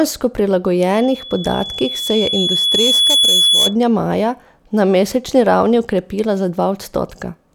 prilagojenih podatkih se je industrijska proizvodnja maja na mesečni ravni okrepila za dva odstotka.